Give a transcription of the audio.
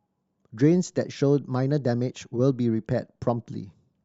drains that show minor damage will be repaired promptly